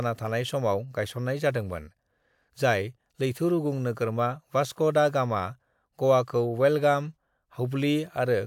जाना थानाय समाव गायसननाय जादोंमोन, जाय लैथोरुगुं नोगोरमा वास्को दा गामा, गोवाखौ बेलगाम, हुबली आरो